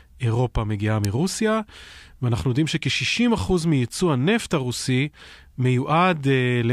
אירופה מגיעה מרוסיה, ואנחנו יודעים שכ-60% מייצוא הנפט הרוסי מיועד uh,